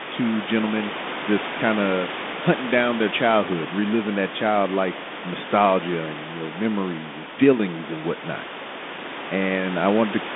two gentlemen just kind of hunting down their childhood, reliving that childlike nostalgia and you know memories and feelings and whatnot. And I wanted to